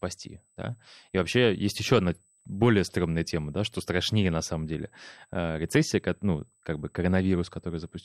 спасти, да. И вообще есть еще одна более стрёмная тема, да, что страшнее на самом деле. Э, рецессия, ну, как бы коронавирус, который запустил